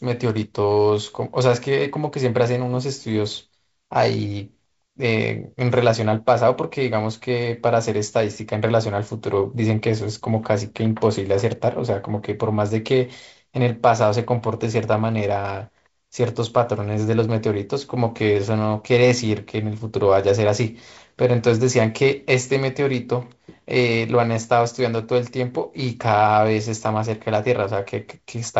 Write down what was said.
meteoritos, co- o sea, es que como que siempre hacen unos estudios ahí eh, en relación al pasado, porque digamos que para hacer estadística en relación al futuro dicen que eso es como casi que imposible acertar, o sea, como que por más de que en el pasado se comporte de cierta manera ciertos patrones de los meteoritos, como que eso no quiere decir que en el futuro vaya a ser así. Pero entonces decían que este meteorito eh, lo han estado estudiando todo el tiempo y cada vez está más cerca de la Tierra, o sea, que, que- que